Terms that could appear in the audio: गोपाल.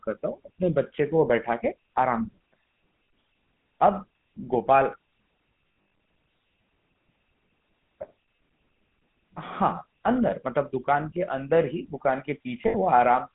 करता हूँ अपने बच्चे को बैठा के आराम कर अब गोपाल हाँ अंदर मतलब दुकान के अंदर ही दुकान के पीछे वो आराम